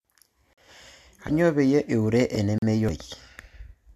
Knayio peyie iure inemeyioloi?